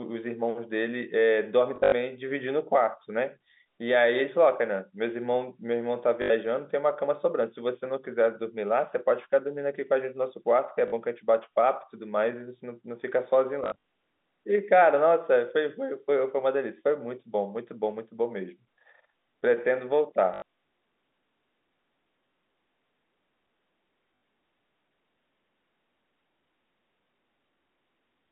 os irmãos dele é, dormem também dividindo o quarto, né? E aí ele falou, ó, Kainan, meus irmão, meu irmão tá viajando, tem uma cama sobrando. Se você não quiser dormir lá, você pode ficar dormindo aqui com a gente no nosso quarto, que é bom que a gente bate papo e tudo mais, e você não, não fica sozinho lá. E, cara, nossa, foi, foi, foi, foi uma delícia. Foi muito bom, muito bom, muito bom mesmo. Pretendo voltar.